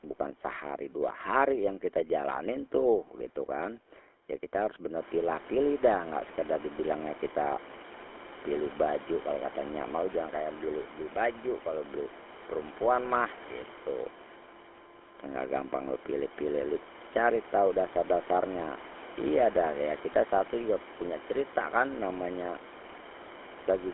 bukan sehari dua hari yang kita jalanin tuh gitu kan ya kita harus benar pilah pilih dah enggak sekedar dibilangnya kita pilih baju kalau katanya mau jangan kayak pilih beli baju kalau beli perempuan mah gitu enggak gampang lo pilih pilih lu cari tahu dasar dasarnya iya dah ya kita satu juga punya cerita kan namanya lagi